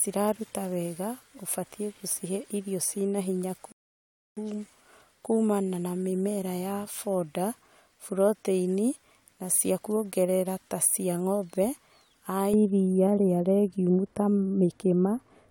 ciraruta wega ,ũbatie gũcihe irio cina hinya kuuma na mĩmera ya boda, buroteini na cia kũongerera ta cia ng'ombe a iria na regumu ta mũkĩma,